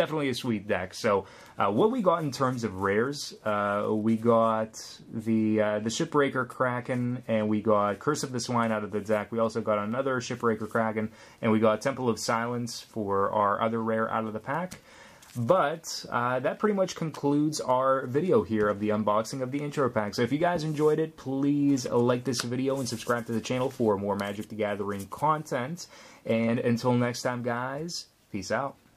definitely a sweet deck. So uh, what we got in terms of rares, uh, we got the uh, the Shipbreaker Kraken, and we got Curse of the Swine out of the deck. We also got another Shipbreaker Kraken, and we got Temple of Silence for our other rare out of the pack. But uh, that pretty much concludes our video here of the unboxing of the intro pack. So if you guys enjoyed it, please like this video and subscribe to the channel for more Magic the Gathering content. And until next time, guys, peace out.